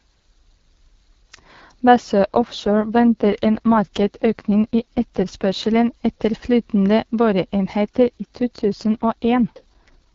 Bassøe Offshore venter en markert økning i etterspørselen etter flytende boreenheter i 200 1.